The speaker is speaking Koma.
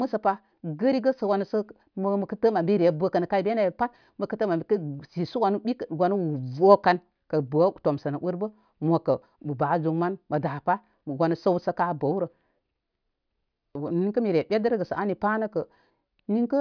məsəpa rigə sə wanə sə mo məkə tə məre bəkə kay beni ay pat məkə tə mən məkə sisu wənə ɓik wanə vəkən kə bə tomsə nə urbə mokə ba zum mən məda pa wanə səwsə ka bəwrə. Ninkə mire ɓedərə gə sə ani pa nəkə nankə